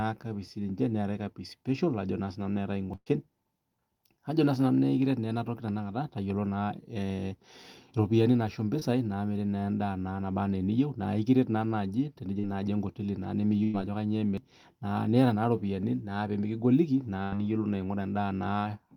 ekiret enatoki tayiolo mpisai naamiri endaa nabaa ena eniyieu naa ekiret naa naaji tenijig enkoteli nimiyiolo Ajo kainyio emiri niata eropiani pee mikigoliki nidim naa aing'uraa endaa